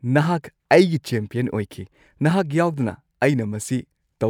ꯅꯍꯥꯛ ꯑꯩꯒꯤ ꯆꯦꯝꯄꯤꯌꯟ ꯑꯣꯏꯈꯤ! ꯅꯍꯥꯛ ꯌꯥꯎꯗꯅ ꯑꯩꯅ ꯃꯁꯤ